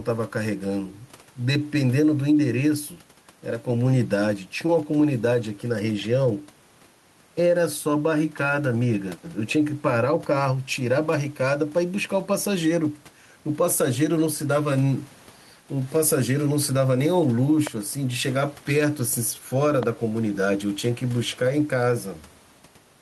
estava carregando. Dependendo do endereço, era comunidade. Tinha uma comunidade aqui na região era só barricada, amiga. Eu tinha que parar o carro, tirar a barricada para ir buscar o passageiro. O passageiro não se dava, n- o passageiro não se dava nem ao luxo assim de chegar perto assim fora da comunidade. Eu tinha que buscar em casa.